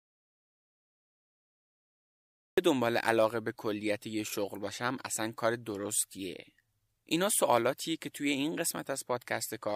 دیگه دنبال علاقه به کلیت یه شغل باشم اصلا کار درستیه. اینا سوالاتیه که توی این قسمت از پادکست کار